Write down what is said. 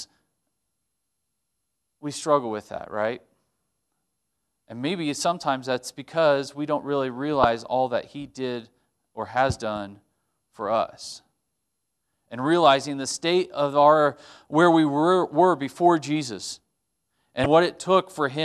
we struggle with that, right? And maybe sometimes that's because we don't really realize all that He did or has done for us. And realizing the state of our where we were, were before Jesus and what it took for